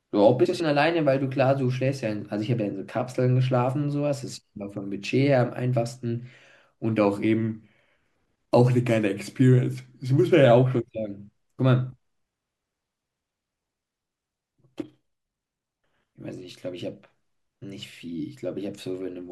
so auch ein bisschen alleine, weil du klar, du schläfst ja in, also ich habe ja in so Kapseln geschlafen und sowas. Das ist immer vom Budget her am einfachsten und auch eben auch eine geile Experience. Das muss man ja auch schon sagen. Guck mal. Ich weiß nicht, ich glaube, ich habe nicht viel. Ich glaube, ich habe so für eine